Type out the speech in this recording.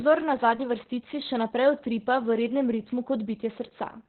Kurzor na zadnji vrstici še naprej utripa v rednem ritmu kot bitje srca.